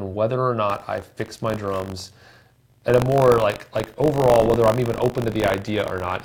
whether or not I fix my drums at a more like like overall whether I'm even open to the idea or not